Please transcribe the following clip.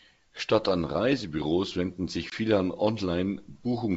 Statt an Reisebüros wenden sich viele an Online-Buchungsportale.